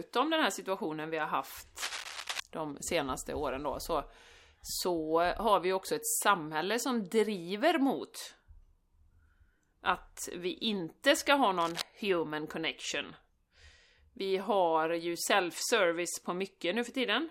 den här situationen vi har haft de senaste åren då, så, så har vi också ett samhälle som driver mot att vi inte ska ha någon human connection. Vi har ju self-service på mycket nu för tiden.